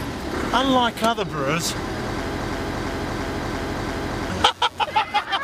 unlike other brewers,